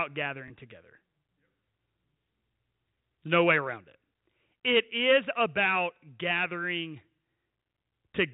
gathering together. No way around it. It is about gathering